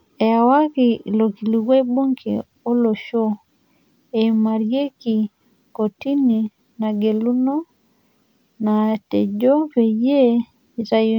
Ewaki ilokilikuai bunge olosho eimariaki komitii nageluno, naatejo peyie eitayuni